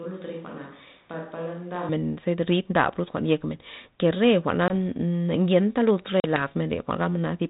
lud re jwa'na par palad ndamen ze rid nda lud jwa'n yekmen nke re jwa'na na ngenta lud re laz men re ngenta zip